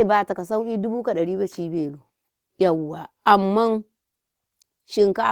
bata ka sauki dubu ɗari bacibelu, yauwa amman shinkafa